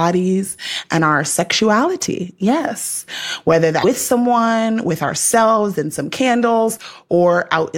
bodies, and our sexuality. Yes, whether that's with someone, with ourselves, and some candles, or out